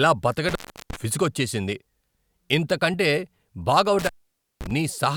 ఇలా బతకటంతో విసుగొచ్చేసింది ! ఇంతకంటే బాగవటానికి నీ